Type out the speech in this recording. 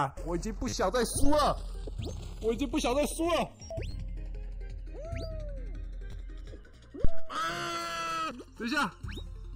我已经不想再输了，我已经不想再输了。啊！等一下